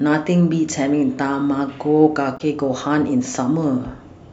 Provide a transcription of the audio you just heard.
Nothing Beats having Tamago Kake Gohan in Summer